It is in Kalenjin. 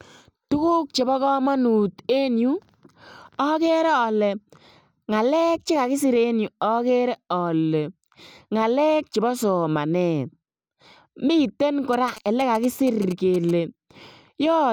Tuguk chebo komonut en yu okere ole kakisir ,okere ole ngalek chebo somanet miten koraa elekakisir kele